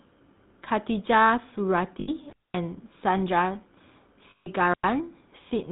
Khatijah Surattee and Sandrasegaran